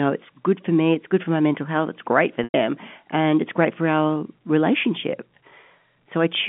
know it's good for me, it's good for my mental health, it's great for them, and it's great for our relationship. So I